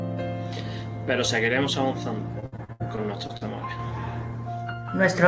Pero seguiremos avanzando con nuestros temores. Nuestros